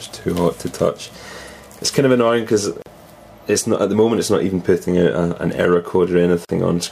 much too hot to touch it's kind of annoying because it's not at the moment. It's not even putting out a, an error code or anything on